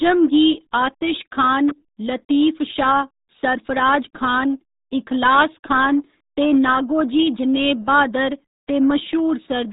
गी आतिशखान, लतीफशाह, सरफराजखान, इखलासखान ते नागोजी जनेह् ब्हादर ते मश्हूर